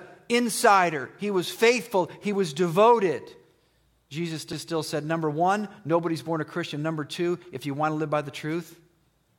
insider. He was faithful. He was devoted. Jesus still said, number one, nobody's born a Christian. Number two, if you want to live by the truth,